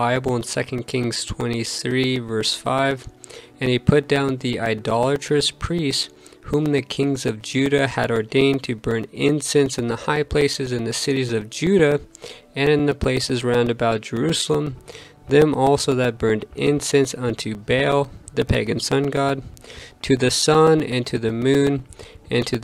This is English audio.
Bible in 2 Kings 23, verse 5. And he put down the idolatrous priests whom the kings of Judah had ordained to burn incense in the high places in the cities of Judah and in the places round about Jerusalem, them also that burned incense unto Baal, the pagan sun god, to the sun and to the moon and to